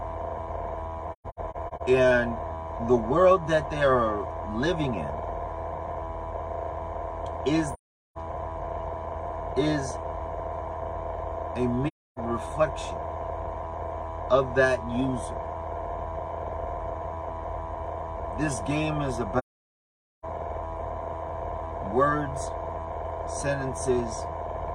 And the world that they are living in is is a mirrored reflection of that user. This game is about words, sentences,